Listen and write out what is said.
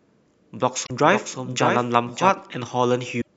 Bloxhome Drive Jalan Lam Huat and Holland Hill